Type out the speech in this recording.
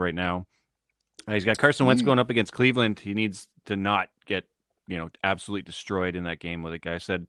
right now. Uh, he's got Carson Wentz mm. going up against Cleveland. He needs to not get you know absolutely destroyed in that game with it. guy. said